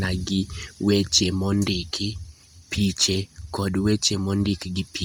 gi weche mondiki, piche, koda weche mondik gi